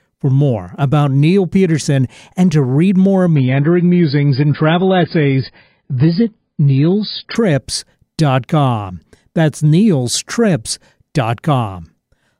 For more about Neil Peterson and to read more meandering musings and travel essays, visit neilstrips.com. That's neilstrips.com.